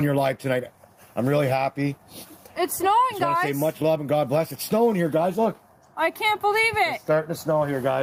your live tonight. I'm really happy. It's snowing, Just guys. Want to say much love and God bless. It's snowing here, guys. Look. I can't believe it. It's starting to snow here, guys.